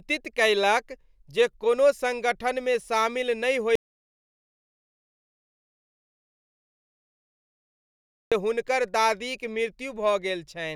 चिंतित कएलक जे कोनो सङ्गठनमे शामिल नहि जे हुनकर दादीक मृत्यु भऽ गेल छन्हि।